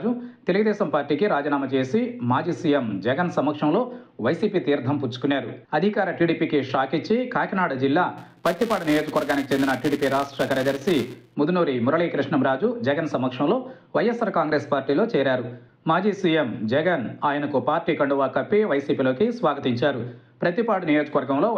తెలుగుదేశం పార్టీకి రాజీనామా చేసి మాజీ సీఎం జగన్ సమక్షంలో వైసీపీ తీర్థం పుచ్చుకున్నారు అధికార టీడీపీకి షాక్ ఇచ్చి కాకినాడ జిల్లా పత్తిపాడు నియోజకవర్గానికి చెందిన టీడీపీ రాష్ట్ర కార్యదర్శి ముదునూరి మురళీకృష్ణంరాజు జగన్ సమక్షంలో వైఎస్ఆర్ కాంగ్రెస్ పార్టీలో చేరారు మాజీ సీఎం జగన్ ఆయనకు పార్టీ కండువా కప్పి వైసీపీలోకి స్వాగతించారు ప్రతిపాడు నియోజకవర్గంలో